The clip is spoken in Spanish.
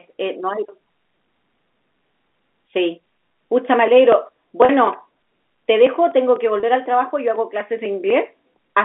eh, no hay, sí. Pucha, me alegro. Bueno, te dejo, tengo que volver al trabajo, yo hago clases de inglés,